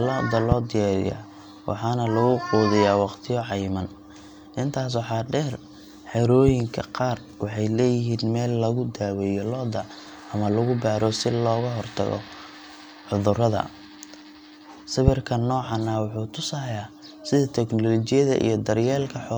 lo’da loo diyaariyaa, waxaana lagu quudiyaa waqtiyo cayiman. Intaas waxaa dheer, xerooyinka qaar waxay leeyihiin meel lagu daweeyo lo’da ama lagu baaro si looga hortago cudurrada. Sawirkan noocan ah wuxuu tusayaa sida tiknoolajiyadda iyo daryeelka